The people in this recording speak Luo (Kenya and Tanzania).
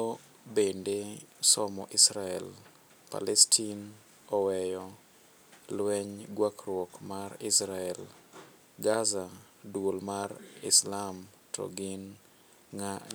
bende somo Israel, Palestin oweyo lweny Gwarruok mar Israel, Gaza: Duol mar Islam to gin ng'a